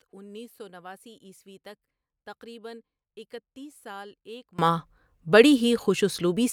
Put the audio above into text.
انیس سو نواسی عیسوی تک تقریباً اکتیس ؍سال ایک ماہ بڑی ہی خوش اسلوبی